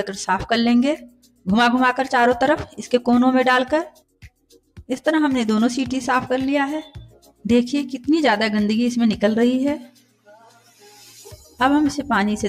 कर साफ कर लेंगे घुमा घुमा कर चारों तरफ इसके कोनों में डालकर इस तरह हमने दोनों सीटी साफ कर लिया है देखिए कितनी ज़्यादा गंदगी इसमें निकल रही है अब हम इसे पानी से